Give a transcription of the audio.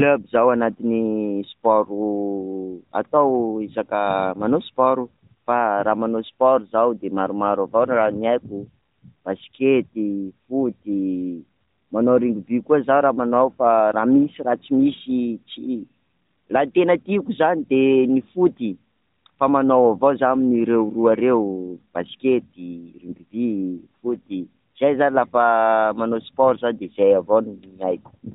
club zaho anatin'ny sport atao isaka manao sport, fa raha manao sport zaho de maromaro avao raha ny haiko: baskety, foty, manao rugby koa zaho raha manao fa raha misy, raha tsy misy tsy- la tena tiako zany dia ny foty e, fa manao avao zaho amin'ireo roa reo, baskety i foty, zay zany la fa manao sport zaho de zay avao no haiko.